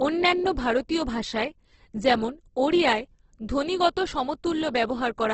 অন্যান্য ভারতীয় ভাষায় যেমন ওড়িয়ায় ধ্বনিগত সমতুল্য ব্যবহার করা